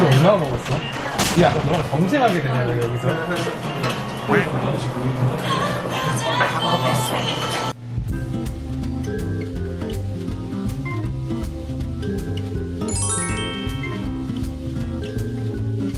와심지얼마 먹었어? 이 아까 너랑 경쟁하게 되냐고 여기서